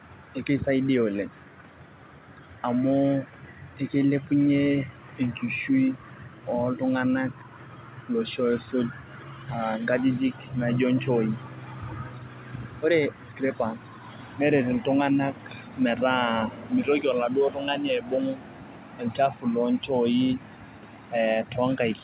ekisaidia oleng, amu ikilepunye enkishui oltunganak iloshi ooisuj inkajijik naijo nchooyi. ore scrappers neret iltunganak metaa mitoki oladuoo tungani aibung' olchafu loochooi, ee too nkaik